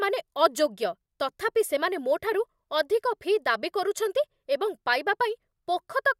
ଅଯୋଗ୍ୟ, ତଥାପି ସେମାନେ ମୋଠାରୁ ଅଧିକ ଫି ଦାବି କରୁଛନ୍ତି ଏବଂ ପାଇବା ପାଇଁ ପୋଖତ